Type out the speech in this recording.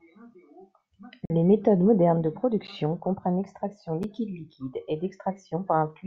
Les méthodes modernes de production comprennent l'extraction liquide-liquide et d'extraction par un